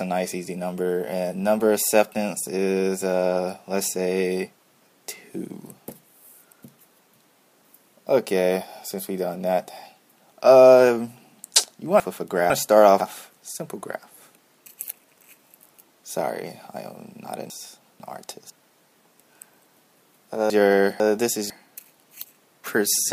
a nice, easy number. And number acceptance is, uh, let's say, 2. Okay, since we done that. Um, you want to start off with a graph, simple graph. Sorry, I am not an artist. Uh, this is your